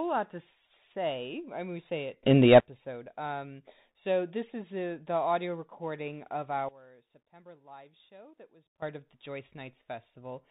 lot to say. I mean, we say it in the episode. Um, so this is the the audio recording of our September live show that was part of the Joyce Nights Festival